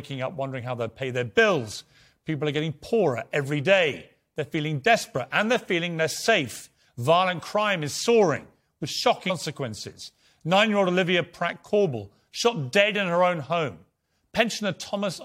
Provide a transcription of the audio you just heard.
waking up wondering how they'll pay their bills. People are getting poorer every day. They're feeling desperate and they're feeling less safe. Violent crime is soaring with shocking consequences. Nine year old Olivia Pratt Korbel shot dead in her own home. Pensioner Thomas